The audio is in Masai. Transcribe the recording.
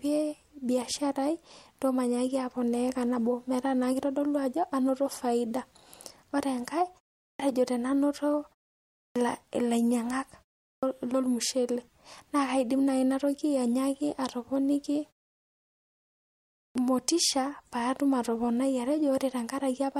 ailepie biashara ai, ntoo mainyaaki aponaa eeka nabo metaa naa kitodolu ajo anoto faida. Ore enkae, matejo tenanoto ilainyang'ak lormushele, naa kaidim naai inatoki anyaaki atoponiki motusha paatum atoponai atejo ore tenkaraki opa